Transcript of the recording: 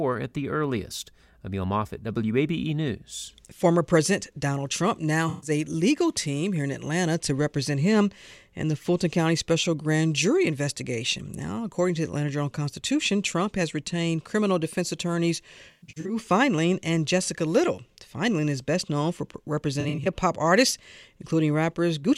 at the earliest. Emil Moffatt, WABE News. Former President Donald Trump now a legal team here in Atlanta to represent him in the Fulton County Special Grand Jury investigation. Now, according to the Atlanta Journal Constitution, Trump has retained criminal defense attorneys Drew Findling and Jessica Little Findling is best known for representing hip hop artists, including rappers Gucci